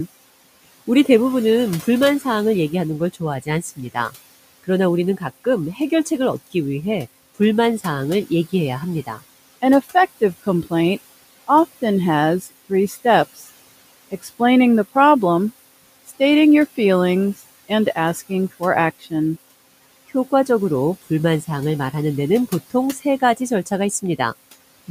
우리 대부분은 불만 사항을 얘기하는 걸 좋아하지 않습니다. 그러나 우리는 가끔 해결책을 얻기 위해 불만 사항을 얘기해야 합니다. An effective complaint often has three steps: explaining the problem, stating your feelings, and asking for action. 효과적으로 불만 사항을 말하는 데는 보통 세 가지 절차가 있습니다.